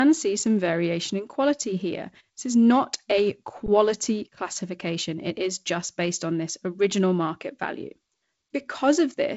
see some variation in quality here. This is not a quality classification, it is just based on this original market value. Because of